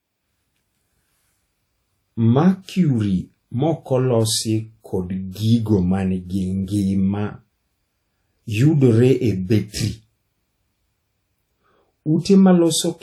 Makuri mokolosi kod gigo manigi ngima yudore e betri, ute maloso